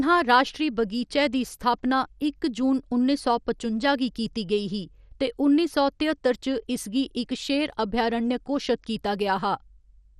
राश्ट्री बगीचै दी स्थापना इक जून, उन्नी सौ पचुंजा गी कीती गेई ही ते उन्नी सौ तेअत्तर च इसगी इक शेर अभयारण्य घोशत कीता गेआ हा।